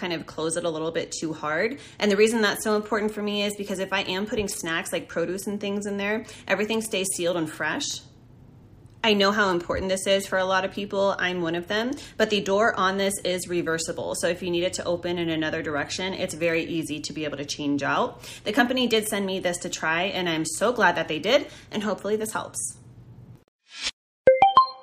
kind of close it a little bit too hard. And the reason that's so important for me is because if I am putting snacks like produce and things in there, everything stays sealed and fresh. I know how important this is for a lot of people. I'm one of them, but the door on this is reversible. So if you need it to open in another direction, it's very easy to be able to change out. The company did send me this to try and I'm so glad that they did and hopefully this helps.